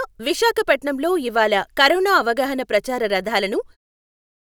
విశాఖపట్నంలో ఇవాళ కరోనా అవగాహన ప్రచార రథాలను జెండా ఊపి